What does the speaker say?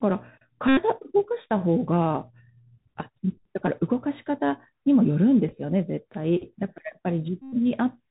から、体動かした方が、あ、だから動かし方にもよるんですよね、絶対。だからやっぱり自分に合っ